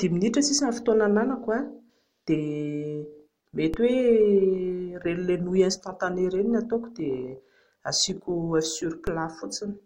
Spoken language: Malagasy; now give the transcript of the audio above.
dimy minitra sisa ny fotoana hananako dia mety hoe ireny nouille instantané ireny no hataoko dia asiako oeuf sur plat fotsiny